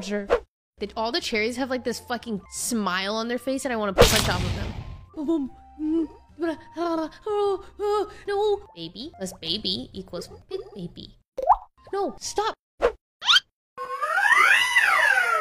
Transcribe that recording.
Did all the cherries have like this fucking smile on their face and I want to punch off of them. No, baby plus baby equals big baby. No, stop.